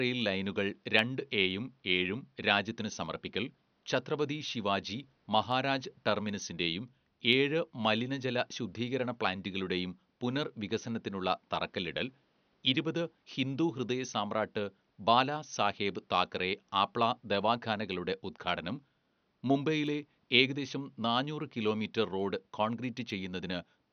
rail‍ ലൈനുകള്‍ രണ്ട് എയും ഏഴും രാജ്യത്തിന് സമര്‍പ്പിക്കല്‍, ഛത്രപതി ശിവാജി മഹാരാജ് ടെര്‍മിനസിന്റെയും ഏഴ് മലിനജല ശുദ്ധീകരണ പ്ലാന്റുകളുടെയും പുനര്‍വികസനത്തിനുള്ള തറക്കല്ലിടല്‍, ഇരുപത് ഹിന്ദു ഹൃദയസാമ്രാട്ട് ബാലാസാഹെബ് താക്കറെ ആപ്ല ദവാഖാനകളുടെ ഉദ്ഘാടനം, മുംബൈയിലെ ഏകദേശം നാന്നൂറ് കിലോമീറ്റര്‍ റോഡ് കോണ്ക്രീറ്റ് ചെയ്യുന്നതിന്